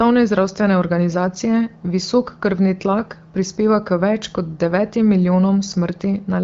zdravstvene organizacije visok krvni tlak prispeva k več kot devetim milijonom smrti na